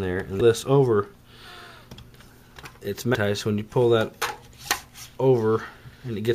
there, and this over, it's magnetized. So when you pull that over and it gets